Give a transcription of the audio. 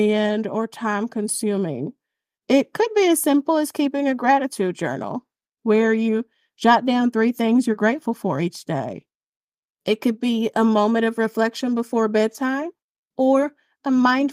grand or time consuming. It could be as simple as keeping a gratitude journal where you jot down three things you're grateful for each day. It could be a moment of reflection before bedtime or a mindful